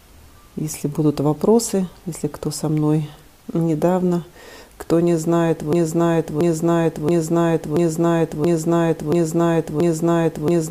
Если будут вопросы, если кто со мной недавно, кто не знает, вот